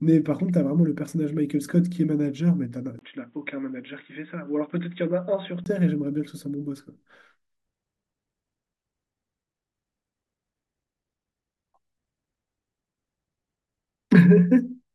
Mais par contre, tu as vraiment le personnage Michael Scott qui est manager, mais t'en as- tu n'as aucun manager qui fait ça. Ou alors peut-être qu'il y en a un sur Terre et j'aimerais bien que ce soit mon boss, quoi.